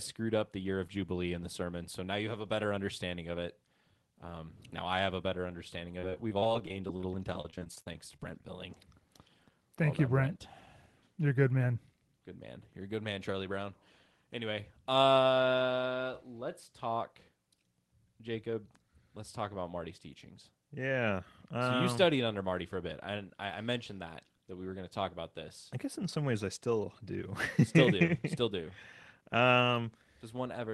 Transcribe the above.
screwed up the year of Jubilee in the sermon, so now you have a better understanding of it. Um, now I have a better understanding of it. We've all gained a little intelligence thanks to Brent Billing. Thank well you, done, Brent. Brent. You're a good man. Good man. You're a good man, Charlie Brown. Anyway, uh, let's talk, Jacob. Let's talk about Marty's teachings. Yeah. Um, so you um, studied under Marty for a bit, and I, I mentioned that that we were going to talk about this. I guess in some ways I still do. still do. Still do. Um, Does one ever